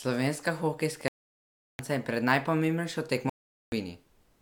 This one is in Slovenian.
Slovenska hokejska je pred najpomembnejšo tekmo zgodovini!